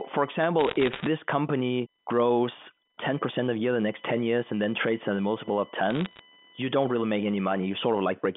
for example, if this company grows 10% a year the next 10 years and then trades at a multiple of 10, you don't really make any money. You sort of like break